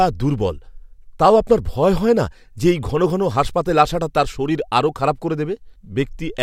আর দুর্বল, তাও আপনার ভয় হয় না যে এই ঘন ঘন হাসপাতালে আসাটা তাঁর শরীর আরও খারাপ করে দেবে? ব্যক্তি